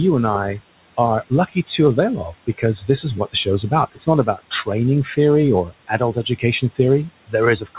you and I are lucky to avail of because this is what the show is about. It's not about training theory or adult education theory. There is, of course,